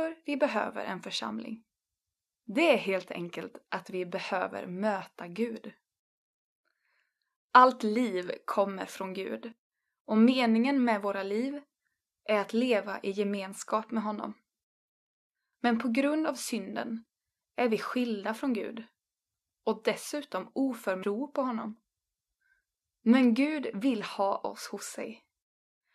vi behöver en församling. Det är helt enkelt att vi behöver möta Gud. Allt liv kommer från Gud och meningen med våra liv är att leva i gemenskap med honom. Men på grund av synden är vi skilda från Gud och dessutom oförmögna tro på honom. Men Gud vill ha oss hos sig.